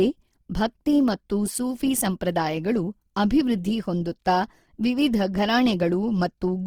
ಭಕ್ತಿ ಮತ್ತು ಸೂಫಿ ಸಂಪ್ರದಾಯಗಳು ಅಭಿವೃದ್ಧಿ ಹೊಂದುತ್ತಾ ವಿವಿಧ ಘರಾಣೆಗಳು ಹಾಗೂ